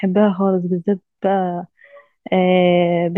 خالص بالذات بقى آه،